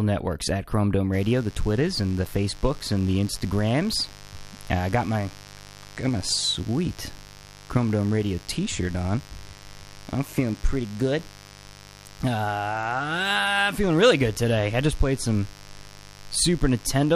networks at Chrome Dome Radio the Twitters and the Facebooks and the Instagrams. Uh, I got my, got my sweet Chrome Dome Radio t shirt on. I'm feeling pretty good. Uh, I'm feeling really good today. I just played some Super Nintendo